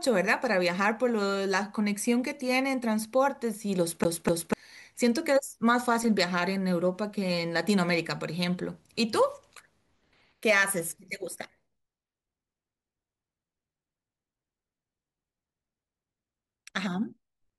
¿verdad? Para viajar por lo- la conexión que tiene en transportes y los Siento que es más fácil viajar en Europa que en Latinoamérica, por ejemplo. ¿Y tú? ¿Qué haces? ¿Qué te gusta? Ajá,